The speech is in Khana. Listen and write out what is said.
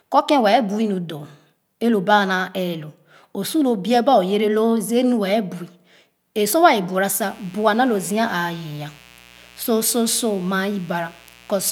kɔ ken wɛɛ bui nu doo e lo ba naa ɛɛ lo o su lo biɛ ba o yere loo e mu wɛɛ bui e su wɛɛ bura sa bua naa kɔ sor ɛbara nu wɛɛ bui e su wɛɛ bura sa bua naa lo zia aa yii a so, soso maa i bara kɔ